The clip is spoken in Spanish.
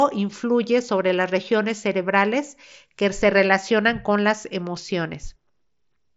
influye sobre las regiones cerebrales que se relacionan con las emociones.